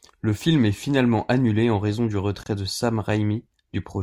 Le film est finalement annulé en raison du retrait de Sam Raimi du projet.